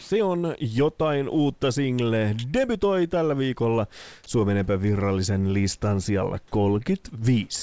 se on jotain uutta single. Debytoi tällä viikolla Suomen epävirallisen listan siellä 35.